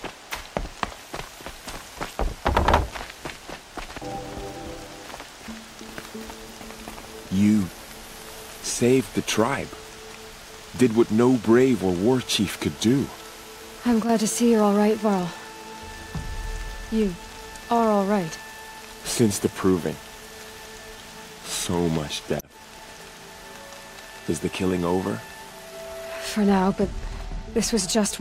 You saved the tribe. Did what no brave or war chief could do. I'm glad to see you're all right, Varl. You are alright. Since the proving. So much death. Is the killing over? For now, but this was just